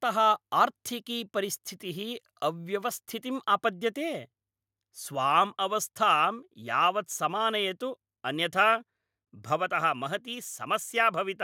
आर्थिकी परिस्थितिः अव्यवस्थितिम् आपद्यते! स्वाम् अवस्थां यावत्समानयतु अन्यथा भवतः महती समस्या भविता।